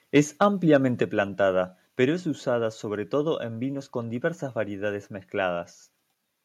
Es ampliamente plantada, pero es usada sobre todo en vinos con diversas variedades mezcladas.